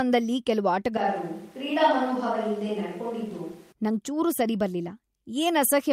ಮೈದಾನ್ದಲ್ಲಿ ಕೆಲ್ವು ಆಟಗಾರ್ರು ಕ್ರೀಡಾಮನೋಭಾವ ಇಲ್ದೇ ನಡ್ಕೊಂಡಿದ್ದು ನಂಗ್‌ ಚೂರೂ ಸರಿಬರ್ಲಿಲ್ಲ.. ಏನ್‌ ಅಸಹ್ಯವಾಗ್‌